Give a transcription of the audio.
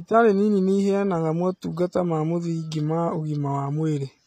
Thibitari nini nĩiheanaga motungata ma mũthingi ma ũgima wa mwĩrĩ